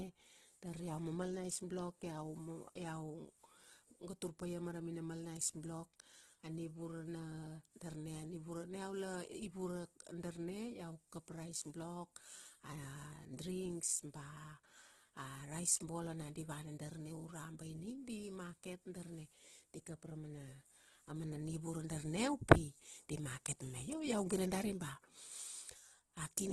dar iau mamal na ice-block iau, mama, iau ga tur paia mara minamal na ice-block, a nivuara na, darna a nivura na. Darna a nivura, na iau la, ivuara darna, iau kap ra ice-block, a drinks rice ball ona di vana darna ura baining, di market darna. Di kap ra mana, a mana nivura darna upi, di market me. Io iau gire dari ba, a kini